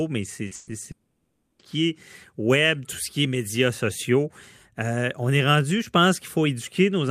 mais c'est qui est web, tout ce qui est médias sociaux. Euh, on est rendu, je pense qu'il faut éduquer nos